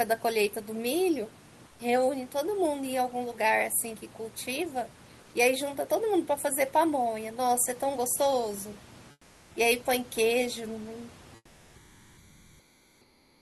da colheita do milho, reúne todo mundo em algum lugar assim que cultiva e aí junta todo mundo para fazer pamonha. Nossa, é tão gostoso. E aí põe queijo no meio,